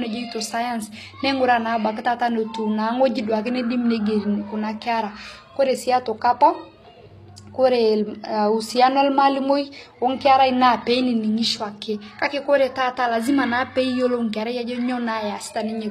nejeito science neinguraa naa abakii taata notuu naa nghoji duake neidim neigeri kuna kera kore sii otoki apaa kore uhusiano ellmaalimoi o nkerai naa peininingisho ake kakee kore taata lazima naa peeyolou nkerai ajo nyo naa easita ninyee